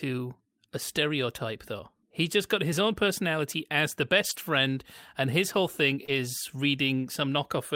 a stereotype, though. He's just got his own personality as the best friend, and his whole thing is reading some knockoff